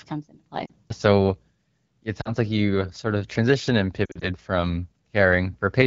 comes into play. So it sounds like you sort of transitioned and pivoted from caring for